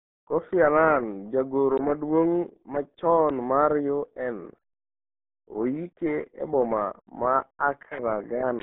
Kofi Annan: Jagoro maduong' machon mar UN oyike e boma ma Accra, Ghana